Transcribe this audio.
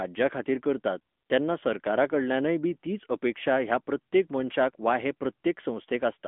राज्या खातीर करतात, तेन्ना सरकारा कडल्यानय बी तीच अपेक्षा ह्या प्रत्येक मनशाक वा हे प्रत्येक संस्थेक आसता.